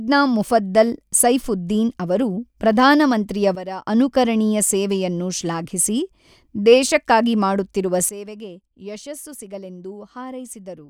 ಮುಫದ್ದಲ್ ಸೈಫುದ್ದೀನ್ ಅವರು ಪ್ರಧಾನಮಂತ್ರಿಯವರ ಅನುಕರಣೀಯ ಸೇವೆಯನ್ನು ಶ್ಲಾಘಿಸಿ, ದೇಶಕ್ಕಾಗಿ ಮಾಡುತ್ತಿರುವ ಸೇವೆಗೆ ಯಶಸ್ಸು ಸಿಗಲೆಂದು ಹಾರೈಸಿದರು.